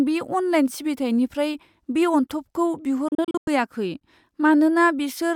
बे अनलाइन सिबिथाइनिफ्राय बे अनथोबखौ बिहरनो लुगैआखै, मानोना बेसोर